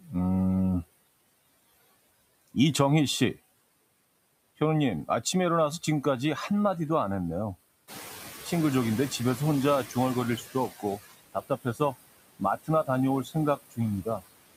음, 이정희 씨. 현우님, 아침에 일어나서 지금까지 한마디도 안 했네요. 싱글족인데 집에서 혼자 중얼거릴 수도 없고 답답해서 마트나 다녀올 생각 중입니다.